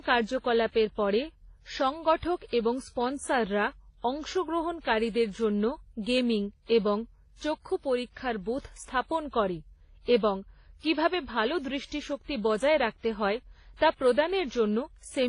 কার্যকলাপের পরে, সংগঠক এবং স্পনসররা অংশগ্রহণকারীদের জন্য, গেমিং এবং চক্ষু পরীক্ষার বুথ স্থাপন করে এবং কীভাবে ভাল দৃষ্টিশক্তি বজায় রাখতে হয়, তা প্রদানের জন্য